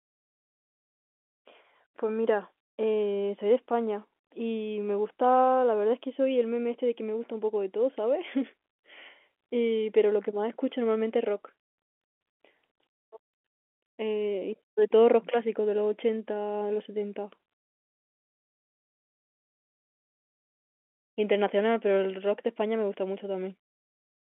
Pues mira, eh, soy de España y me gusta, la verdad es que soy el meme este de que me gusta un poco de todo, ¿sabes? Y, pero lo que más escucho normalmente es rock, eh, y sobre todo rock clásico de los 80, de los 70, internacional, pero el rock de España me gusta mucho también.